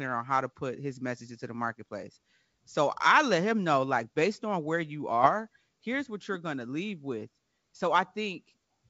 clear on how to put his message into the marketplace. So I let him know, like, based on where you are, here's what you're going to leave with. So I think